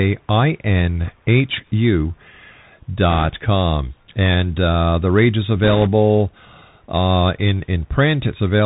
www.temujinhu.com. And uh, The Rage is available uh, in, in print, it's